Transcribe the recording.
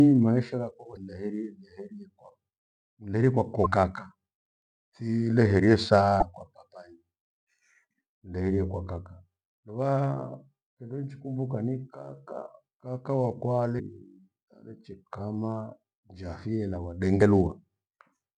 maisha ghakwa ghoshwe nileherie- nileherie kwa nigherie kwa koko kaka. Thile herie sana kwa papanyi, ndeherie kwa kaka luphaha kindu nchi kumbuka ni kaka- kaka wakwa alechi- alechikama, jahie na madegelua,